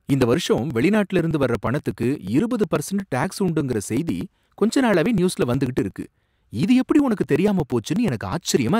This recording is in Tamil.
இந்த வருஷம் வெளிநாட்டில இருந்து வர்ற பணத்துக்கு இருபது பெர்சன்ட் டேக்ஸ் உண்டுங்கிற செய்தி கொஞ்ச நாளாவே நியூஸ்ல வந்துக்கிட்டு இருக்கு. இது எப்படி உனக்குத் தெரியாமப் போச்சுன்னு எனக்கு ஆச்சரியமா